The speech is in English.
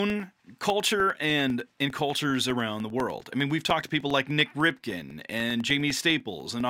own culture and in cultures around the world. I mean, we've talked to people like Nik Ripken and Jamie Staples and